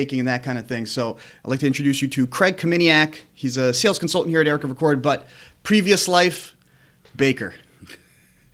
baking and that kind of thing. So I'd like to introduce you to Craig Kominiak. He's a sales consultant here at Erika Record, but previous life, baker.